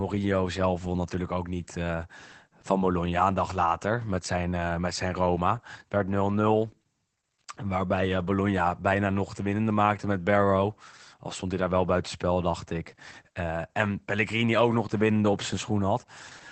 Mourinho zelf won natuurlijk ook niet eh, van Bologna een dag later met zijn, eh, met zijn Roma. werd 0-0, waarbij eh, Bologna bijna nog de winnende maakte met Barrow. Al stond hij daar wel buitenspel, dacht ik. en Pellegrini ook nog de winnende op zijn schoen had